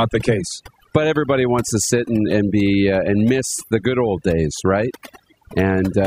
not the case. But everybody wants to sit and, and be uh, and miss the good old days, right? And